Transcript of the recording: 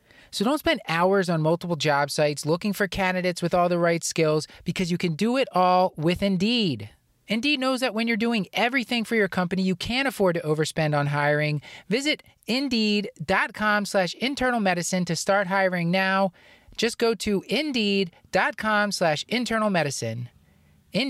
So don't spend hours on multiple job sites looking for candidates with all the right skills because you can do it all with Indeed. Indeed knows that when you're doing everything for your company, you can't afford to overspend on hiring. Visit indeed.com slash internal medicine to start hiring now. Just go to indeed.com slash internal medicine.